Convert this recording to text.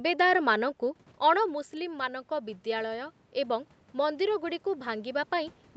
ସୁବେଦାର୍‌ମାନଙ୍କୁ ଅଣ-ମୁସଲିମ୍‌ମାନଙ୍କ ବିଦ୍ୟାଳୟ ଏବଂ ମନ୍ଦିରଗୁଡ଼ିକୁ ଭାଙ୍ଗିବା ପାଇଁ